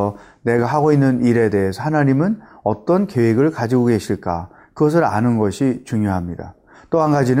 내가 하고 있는 일에 대해서 하나님은 어떤 계획을 가지고 계실까 그것을 아는 것이 중요합니다. 또 한 가지는